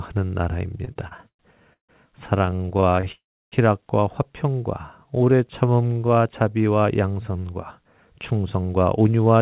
나라입니다. 사랑과 희락과 화평과 오래 참음과 자비와 양선과 충성과 온유와